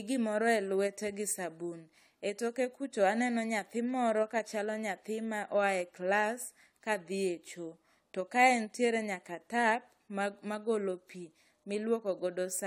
gimoro e lwete gi sabun.E toke kucho aneno nyathi moro kachalo nyathi ma oae klas kadhie choo. Ka ntiere nyaka tap magolo pii miluoko godo